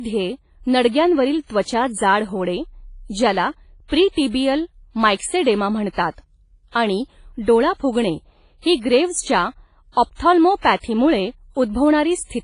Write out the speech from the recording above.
नडग्यांवरील त्वचा जाड होणे, ज्याला प्रीटिबियल मायक्सेडेमा म्हणतात, आणि डोळा फुगणे ही ग्रेव्हजच्या ऑप्थाल्मोपॅथीमुळे उद्भवणारी स्थिती